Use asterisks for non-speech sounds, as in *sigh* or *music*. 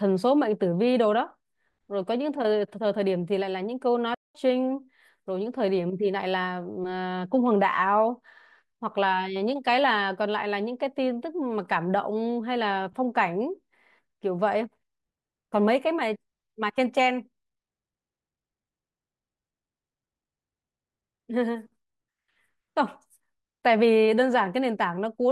thần số mệnh tử vi đồ đó rồi có những thời thời, thời điểm thì lại là những câu nói touching rồi những thời điểm thì lại là à, cung hoàng đạo hoặc là những cái là còn lại là những cái tin tức mà cảm động hay là phong cảnh kiểu vậy còn mấy cái mà mà chen chen *laughs* tại vì đơn giản cái nền tảng nó cuốn